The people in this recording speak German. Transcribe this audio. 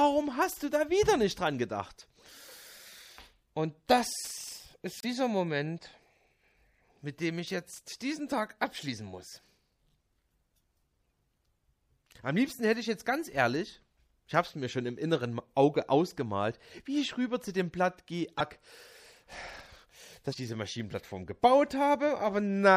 Warum hast du da wieder nicht dran gedacht? Und das ist dieser Moment, mit dem ich jetzt diesen Tag abschließen muss. Am liebsten hätte ich jetzt ganz ehrlich, ich habe es mir schon im inneren Auge ausgemalt, wie ich rüber zu dem Blatt gehe, abhak, dass diese Maschinenplattform gebaut habe, aber